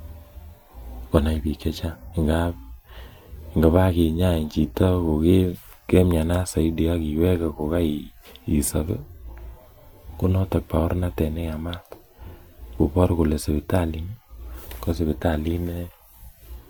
konai biik chechang ng'ab ingokakinyai chito kokemnyanat soidi ak iwege kokoisob ii konoton baornatet neyamat, kobor kole sipitalini ko sipitalit netinye